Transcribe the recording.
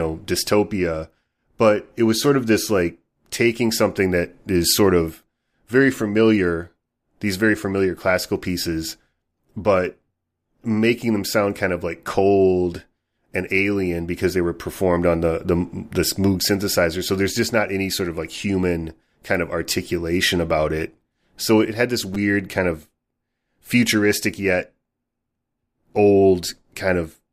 know, dystopia, but it was sort of this like taking something that is sort of very familiar, these very familiar classical pieces, but making them sound kind of like cold and alien because they were performed on the the this Moog synthesizer. So there's just not any sort of like human kind of articulation about it so it had this weird kind of futuristic yet old kind of